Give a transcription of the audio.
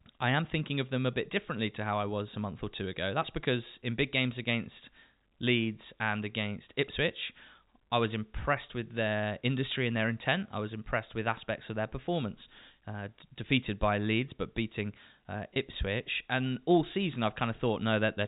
I am thinking of them a bit differently to how I was a month or two ago. That's because in big games against Leeds and against Ipswich, I was impressed with their industry and their intent. I was impressed with aspects of their performance. Uh, d- defeated by Leeds, but beating uh, Ipswich. And all season, I've kind of thought, no, that they're,